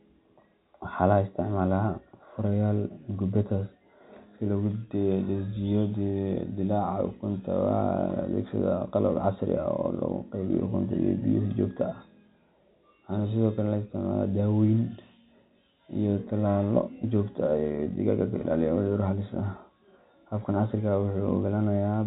waxaa la isticmaalaa fureyaal incubators si loogu dedejiyo dillaaca ukunta, waxaa la adeegsadaa qalab casri ah oo loogu qaybiyo cunto iyo biyo si joogto ah, waxaana sidoo kale la isticmaalaa daawooyin iyo tallaallo joogto ah oo digaagga ka ilaaliya cudurro halis ah. Habkan casriga ah wuxuu u oggolaanayaa